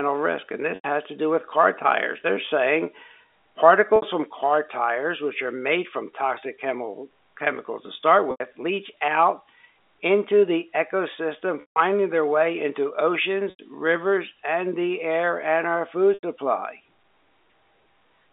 risk. And this has to do with car tires. They're saying particles from car tires, which are made from toxic chemicals to start with, leach out into the ecosystem, finding their way into oceans, rivers, and the air and our food supply.